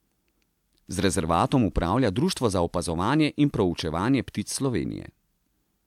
Z rezervatom upravlja Društvo za opazovanje in proučevanje ptic Slovenije.